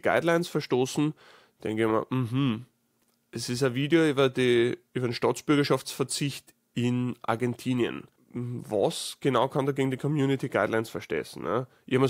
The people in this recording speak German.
Guidelines verstoßen. Denke ich mir, mhm, es ist ein Video über, die, über den Staatsbürgerschaftsverzicht in Argentinien was genau kann da gegen die Community Guidelines verstehen? Ne? Ich habe mir